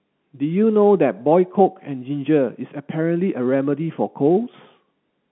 did you know that boil coke and ginger is apparently a remedy for colds